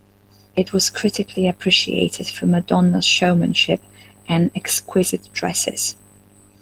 It was critically appreciated for Madonna's showmanship and "exquisite" dresses.